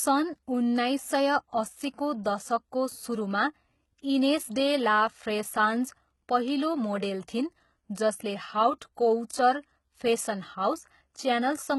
सन् उन्नाइस सय अस्सीको दशकको सुरुमा, इनेस डे ला फ्रेसान्ज पहिलो मोडेल थिइन् जसले हाउट कोउचर फेसन हाउस, च्यानलसँग